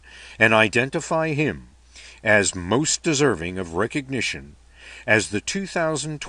and identify him as most deserving of recognition as the 2012